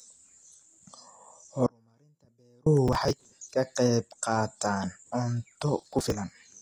beeruhu waxay ka qaybqaataan cunto ku filan.